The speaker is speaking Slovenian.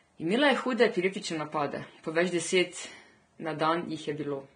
Imela je hude epileptične napade, po več deset na dan jih je bilo.